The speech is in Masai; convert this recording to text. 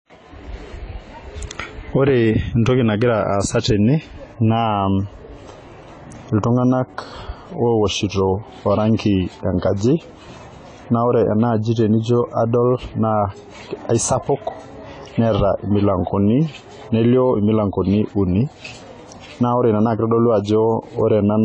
Ore entoki nagira aasa tene naa iltunganak owoshito oranki enkaji naa ore enaji tenijo adol naa eisapuk neeta imilankoni , nelio imilankoni uni naa ore ina naa kitodolu ajo ore ena